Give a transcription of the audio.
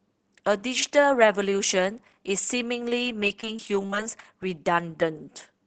a digital revolution is seemingly making humans redundant